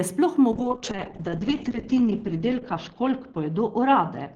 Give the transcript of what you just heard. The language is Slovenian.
sploh mogoče, da dve tretjini pridelka školjk pojedo orade?